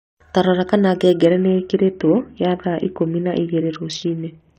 Ta rora kana ngengere ningikiritwo kia thaa ikumi na igiri rũcinĩ